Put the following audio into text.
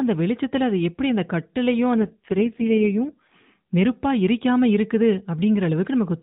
அந்த வெளிச்சத்தில் அது எப்படி அந்த கட்டிலையும் அந்த திரைசீலையையும் நெருப்பாக எரிக்காமல் இருக்குது அப்படிங்கிற அளவுக்கு நமக்கு